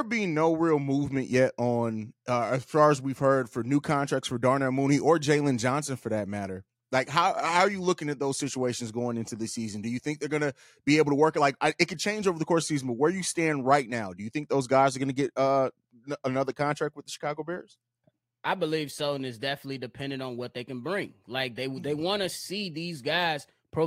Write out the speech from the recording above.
being no real movement yet on uh, as far as we've heard for new contracts for Darnell Mooney or Jaylon Johnson for that matter. Like how how are you looking at those situations going into the season? Do you think they're gonna be able to work? Like I, it could change over the course of the season, but where you stand right now, do you think those guys are gonna get uh, n- another contract with the Chicago Bears? I believe so, and it's definitely dependent on what they can bring. Like they they mm-hmm. want to see these guys